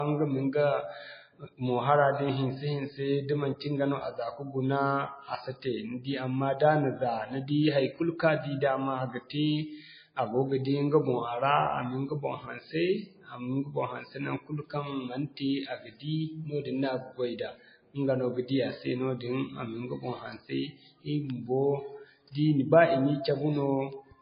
ɲga ma ɲga moohara din hinse-hinse da manci ɲga no a za ka guna, a site ni di. Amma da na za ni di haikulu kaŋ a di daama a ga te a goga di ɲga boŋ a ra a ma ɲga boŋ hanse, a ma ɲga boŋ hanse naŋkul kaŋ man te a ga di, noodin no a ga goy da. Ɲga no ga di a se noodin, a ma ɲga boŋ hanse, ir bumbo ba i na ir cabu no.